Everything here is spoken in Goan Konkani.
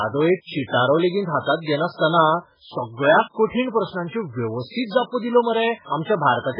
सादो एक चिटारो लेगीत हातांत घेनासतना सगळ्या कठीण प्रस्नांच्यो वेवस्थीत जापो दिल्यो मरे आमच्या भारताच्या